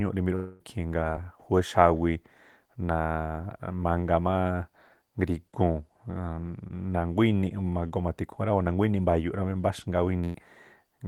rí miruꞌjun ikhii̱n, ngaa̱ júwé xawii náa̱ꞌ mangaa má griguu̱n na̱nguá ini̱ ma̱goo ma̱tha̱ ikhúún rá, o̱ na̱nguá ini̱ mba̱yu̱u̱ꞌ o̱ mbáxngaa ú inii̱ꞌ